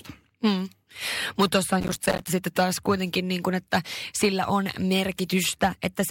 Mm. Mutta tuossa on just se, että sitten taas kuitenkin niin kun, että sillä on merkitystä, että